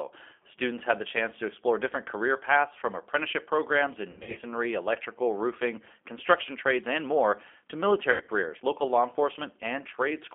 Students had the chance to explore different career paths from apprenticeship programs in masonry, electrical, roofing, construction trades, and more to military careers, local law enforcement, and trade